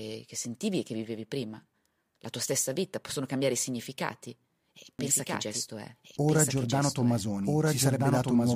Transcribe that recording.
che, che sentivi e che vivevi prima, la tua stessa vita, possono cambiare i significati. E pensa che gesto è. Ora Giordano Tommasoni si sarebbe dato un nuovo